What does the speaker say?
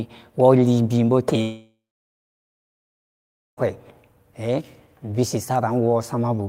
wolibo tebe wóóge ivishi saranbe samabuga